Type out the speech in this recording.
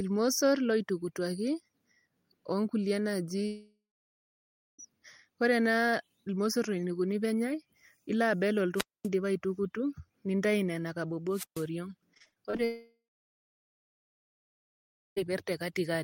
irmosor loitukutuaki, onkulie naji Ore ena irmosor enikuni penyai, ila abel oltung'ani idipa aitukutu, nintai nena kabobok eoriong'. Ore aiper tekatikati.